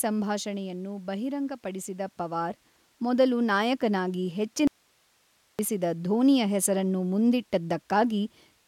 ಸಂಭಾಷಣೆಯನ್ನು ಬಹಿರಂಗಪಡಿಸಿದ ಪವಾರ್, ಮೊದಲು ನಾಯಕನಾಗಿ ಹೆಚ್ಚಿನ ಗಳಿಸಿದ ಧೋನಿಯ ಹೆಸರನ್ನು ಮುಂದಿಟ್ಟದ್ದಕ್ಕಾಗಿ